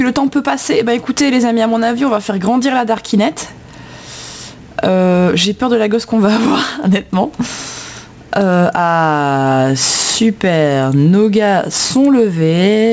le temps peut passer. Bah écoutez les amis, à mon avis, on va faire grandir la darkinette. Euh, j'ai peur de la gosse qu'on va avoir, honnêtement. Euh, ah, super. gars sont levés.